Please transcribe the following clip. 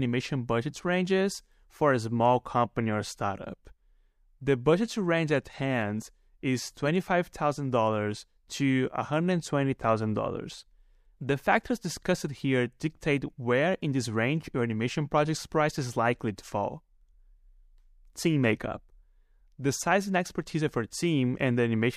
animation budget range is for a small company or startup. The budget range at hand is $25,000 to $120,000. The factors discussed here dictate where in this range your animation project's price is likely to fall. Team makeup. The size and expertise of your team and the animation